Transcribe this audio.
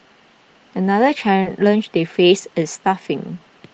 another challenge they faced is staffing